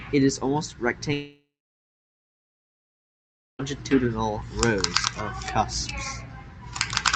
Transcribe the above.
It is almost rectangular longitudinal rows of cusps.